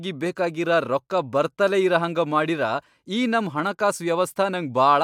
ಬೇಕಾಗಿರ ರೊಕ್ಕಾ ಬರ್ತಲೇ ಇರಹಂಗ ಮಾಡಿರ ಈ ನಮ್ ಹಣಕಾಸ್ ವ್ಯವಸ್ಥಾ ನಂಗ್ ಭಾಳ